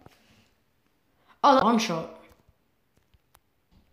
Oh, that one shot.